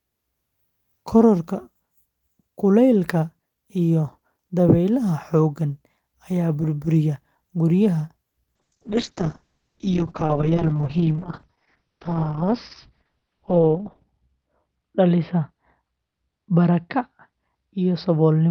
kororka kulaylka iyo dabaylaha xooggan ay burburiyaan guryaha, dhirta iyo kaabayaal muhiim ah, taasoo dhalisa barakac iyo saboolnimo